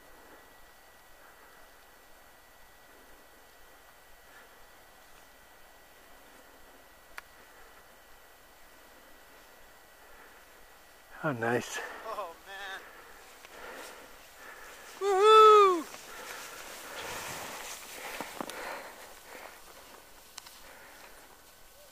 How nice.